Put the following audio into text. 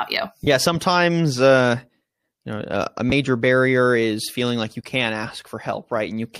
you. Yeah, sometimes. Uh you know a, uh, a major barrier is feeling like you can ask for help right and you